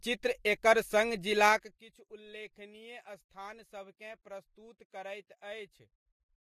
एकर सङ्ग जिलाक किछु उल्लेखनीय स्थान सभकेँ प्रस्तुत करैत अछि।